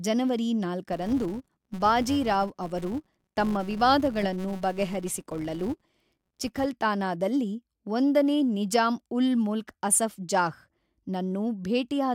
ಜನವರಿ ನಾಲ್ಕರಂದು ಬಾಜೀ ರಾವ್ ಅವರು ತಮ್ಮ ವಿವಾದಗಳನ್ನು ಬಗೆಹರಿಸಿಕೊಳ್ಳಲು ಚಿಕ್ಹಲ್ಥಾನಾದಲ್ಲಿ ಒಂದನೇ ನಿಜಾಂ-ಉಲ್-ಮುಲ್ಕ್ ಅಸಫ್ ಜಾಹ್ ನನ್ನು ಭೇಟಿಯಾದರು.